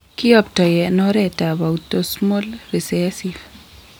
Kiyoptoi en oret ab autosmal recessive